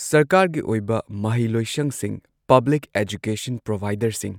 ꯁꯔꯀꯥꯔꯒꯤ ꯑꯣꯏꯕ ꯃꯍꯩ ꯂꯣꯏꯁꯪꯁꯤꯡ ꯄꯕ꯭ꯂꯤꯛ ꯑꯦꯖꯨꯀꯦꯁꯟ ꯄ꯭ꯔꯣꯚꯥꯏꯗꯔꯁꯤꯡ